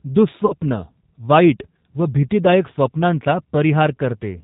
दुःस्वप्न, वाईट व भीतिदायक स्वप्नांचा परिहार करते.